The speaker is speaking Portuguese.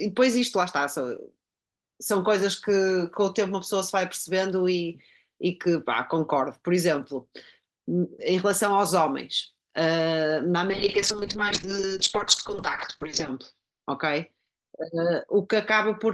E depois isto, lá está, são, são coisas que com o tempo uma pessoa se vai percebendo e, e que, pá, concordo. Por exemplo. em relação aos homens. Ah, na América são muito mais de desportos de, contacto, por exemplo, ok? Ah, o que acaba por